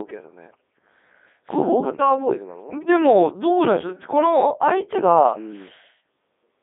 うけどねこれウォーターボーイズなのでもどうなんでしょうこの相手が、うん、